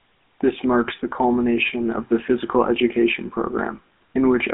This marks the culmination of the Physical Education Program, in which